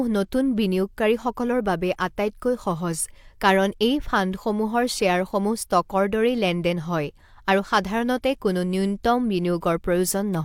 নতুন বিনিয়োগকাৰীসকলৰ বাবে আটাইতকৈ সহজ কাৰণ এই ফাণ্ডসমূহৰ শ্বেয়াৰসমূহ ষ্টকৰ দৰেই লেনদেন হয় আৰু সাধাৰণতে কোনো নূন্যতম বিনিয়োগৰ প্ৰয়োজন